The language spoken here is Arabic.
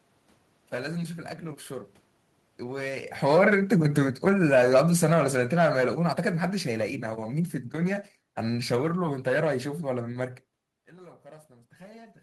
فلازم نشوف الأكل والشرب وحوار انت كنت بتقول يقعدوا سنه ولا سنتين على ما يلاقونا اعتقد محدش هيلاقينا هو مين في الدنيا هنشاور له من طياره هيشوفنا ولا من مركب الا لو كرسنا بس تخيل تخيل